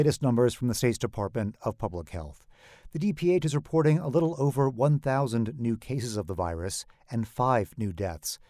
latest numbers from the state's Department of Public Health. The DPH is reporting a little over 1,000 new cases of the virus and five new deaths.